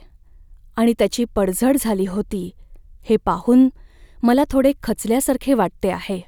आणि त्याची पडझड झाली होती हे पाहून मला थोडे खचल्यासारखे वाटते आहे.